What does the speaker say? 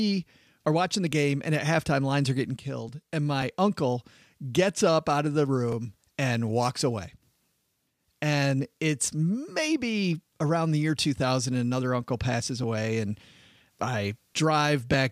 we are watching the game, and at halftime, Lions are getting killed, and my uncle gets up out of the room and walks away and it's maybe around the year 2000 another uncle passes away and i drive back